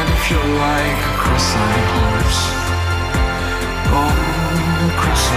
if you're like a cross-eyed